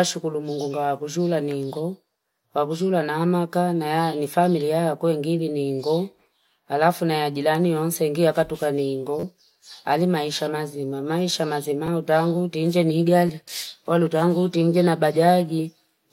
shukuru mungu kwa wakujula ningo wakujula na amaka na ya ni familya ya kwengiri ningo alafu na ya jilani yonse ngea katuka ningo hali maisha mazima maisha mazima utangu t'inje ni higali walu utangu t'inje na bajagi